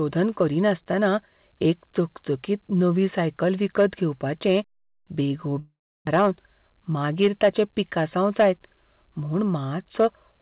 करिनासतना एक चकचकीत नवी सायकल विकत घेवपाचें बेगोबेग थारावन मागीर ताचें पिकासांव जायत म्हूण मातसो